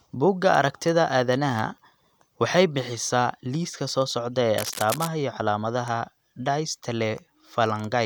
Bugaa aragtida aDdanaha waxay bixisaa liiska soo socda ee astamaha iyo calaamadaha dystelephalangyka.